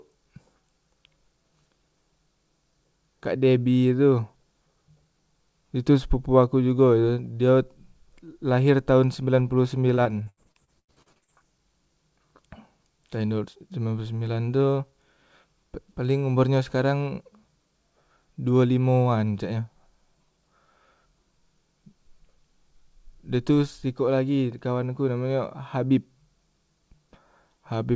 kak debi e tu, itu sepupu aku jugo e tu, dio laher taon sembilan poloh sembilan, sembilan poloh sembilan tu pa paleng umurnyo sekarang duo limoan caknyo. Dah tu sikok lagi kawan aku namonyo habib, habib